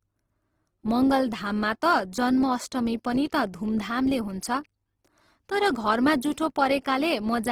मङ्गलधाममा त जन्म अष्टमी पनि त धुमधामले हुन्छ। तर घरमा जुठो परेकाले म